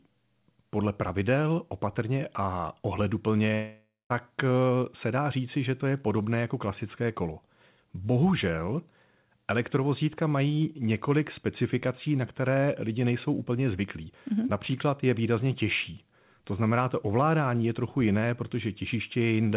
podle pravidel, opatrně a ohleduplně, tak eh, se dá říci, že to je podobné jako klasické kolo. Bohužel, Elektrovozítka mají několik specifikací, na které lidi nejsou úplně zvyklí. Mm-hmm. Například je výrazně těžší. To znamená, to ovládání je trochu jiné, protože těžiště je jinde,